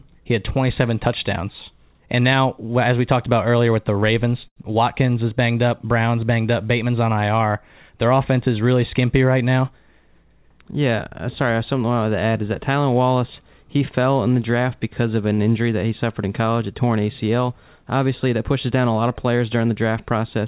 He had 27 touchdowns. And now, as we talked about earlier with the Ravens, Watkins is banged up, Brown's banged up, Bateman's on IR. Their offense is really skimpy right now. Yeah, uh, sorry, something I wanted to add is that Tylan Wallace – he fell in the draft because of an injury that he suffered in college, a torn ACL. Obviously, that pushes down a lot of players during the draft process,